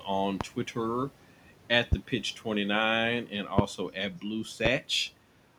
on Twitter at the Pitch Twenty Nine and also at Blue Satch.